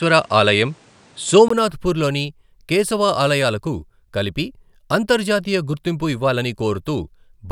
ఆలయం, సోమనాథపూర్ లోని కేశవ ఆలయాలకు కలిపి అంతర్జాతీయ గుర్తింపు ఇవ్వాలని కోరుతూ